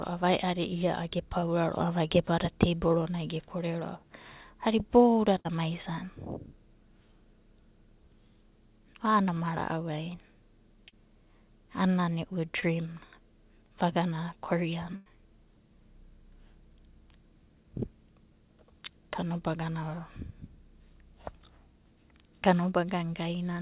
ro'ava ae'adi ira'a gepaura ro'ava gebada teiboro nai gekore ro'ava a'ada iboudadai ama isanda. A'ana ama ra'au aina, ana nana e'u drim na vagana koria na, kanobagana kanobagana gainanai,